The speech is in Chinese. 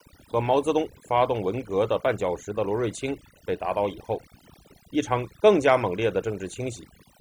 和毛泽东发动文革的绊脚石的罗瑞卿被打倒以后。一场更加猛烈的政治清洗